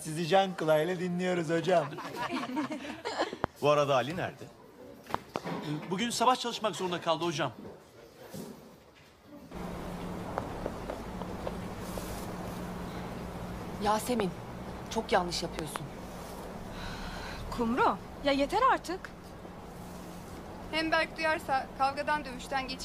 sizi Can Kılay'la dinliyoruz hocam. Bu arada Ali nerede? Bugün sabah çalışmak zorunda kaldı hocam. Yasemin, çok yanlış yapıyorsun. Kumru, ya yeter artık. Hem Berk duyarsa kavgadan dövüşten